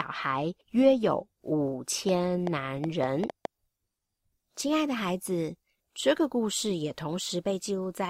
孩，约有五千男人。亲爱的孩子，这个故事也同时被记录在